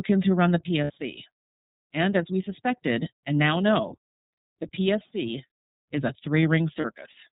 who run the PSC. And as we suspected and now know, the PSC is a three ring circus.